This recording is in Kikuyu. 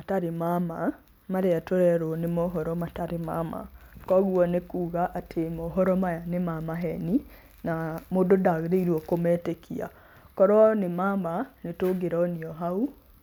matarĩ ma ma marĩa tũrerwo nĩ mohoro matarĩ ma ma. Koguo nĩ kuga atĩ mohoro maya nĩ ma maheni na mũndũ ndagĩrĩirwo kũmetĩkia. Korwo nĩ ma ma, nĩ tũngĩronio hau,